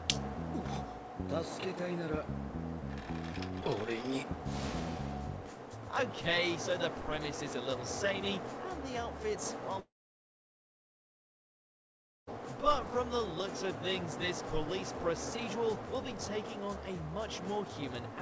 Hmm. Okay, so the premise is a little samey, and the outfits, while but from the looks of things, this police procedural will be taking on a much more human